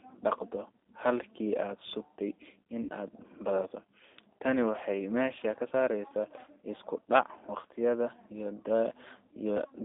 dhaqdo halkii aad sugteen in ay badato. Tani waxay meesha ka saaraysaa isku dhac waqtiyeed iyo